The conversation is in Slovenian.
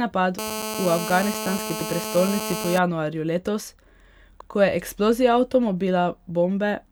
napad v afganistanski prestolnici po januarju letos, ko je eksplozija avtomobila bombe